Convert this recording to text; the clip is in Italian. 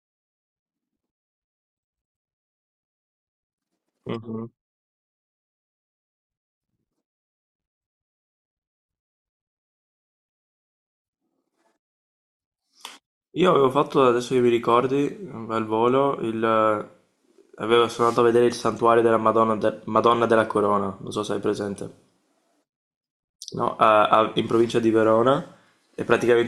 Mhm. Io avevo fatto, adesso che mi ricordi, al volo, il... avevo, sono andato a vedere il santuario della Madonna, de- Madonna della Corona, non so se hai presente no, a- a- in provincia di Verona, è praticamente